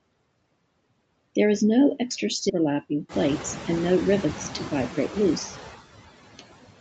There is no extra steel overlapping plates and no rivets to vibrate loose.